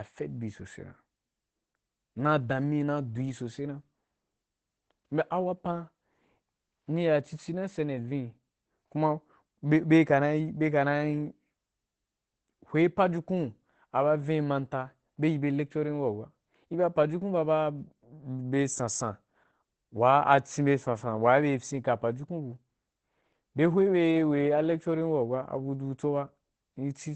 affect buí sosai na dameꞌꞌꞌi na du’ī sosai na, mbya a wapan ni-ya cici na gi seante vini ni ku ma bye ka na yi bye ka na yi hwe pajukun aba vini makanta bye yibe lectuering work ba, i ba pajukun ba ba bye sansan, wa’a a cin bye sansan wa’ bye ri fyin ka pajukun bu, bye no be be wei a lecturing work a bu butso ba ni